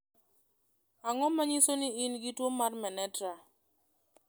Ang'o ma nyiso ni in gi tuo mar Menetrier?